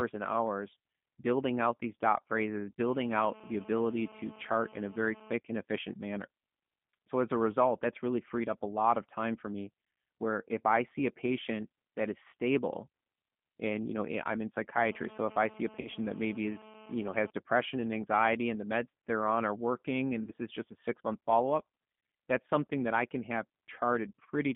and hours, building out these dot phrases, building out the ability to chart in a very quick and efficient manner. So as a result, that's really freed up a lot of time for me where if I see a patient that is stable and you know eh, I'm in psychiatry, so if I see a patient that maybe is, you know, has depression and anxiety and the meds they're on are working and this is just a 6-month follow-up, that's something that I can have charted pretty